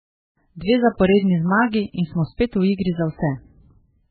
Dve zaporedni zmagi in smo spet v igri za vse.